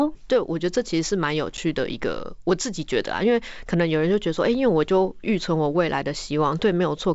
对，我觉得这其实是蛮有趣的一个，我自己觉得啊，因为可能有人就觉得说，哎，因为我就预存我未来的希望，对，没有错，